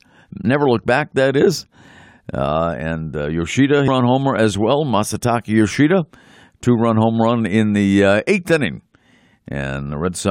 Never looked back, that is. Uh, and Yoshida hit run homer as well. Masataka Yoshida, two run home run in the eighth inning. And the Red